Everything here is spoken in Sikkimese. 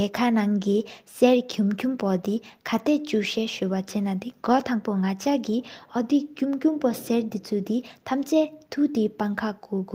ཤེར་ཁུམ་ཁུམ་པོ་དེ་ཁ་ཚུ་ས། དེ་སུ་བ་ཆེ་ན་དེ་གནོན་ཕུག། ནང་ཆ་གི་ཨོ་དེ་ཁུམ་ཁུམ་པོ་སེར་དེ་ཚུ་དེ། ཐམ་ཆ་ཐུགས་སྟེ་པང་ཁ་ཀུ་གུ།